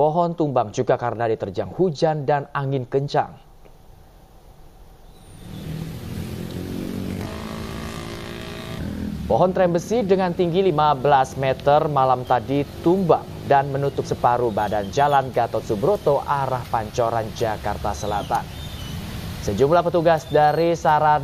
pohon tumbang juga karena diterjang hujan dan angin kencang. Pohon trembesi dengan tinggi 15 meter malam tadi tumbang dan menutup separuh badan jalan Gatot Subroto arah Pancoran, Jakarta Selatan. Sejumlah petugas dari sarana